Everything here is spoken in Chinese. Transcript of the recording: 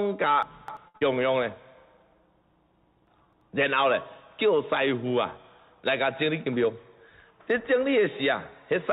甲用用咧。然后咧，叫师傅啊来甲整理金庙，这整理的事啊，迄师